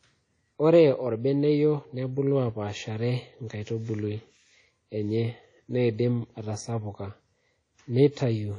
Ore orbeneyio nebulu apaashare enkaitubului enye neidim atasapuka neitayu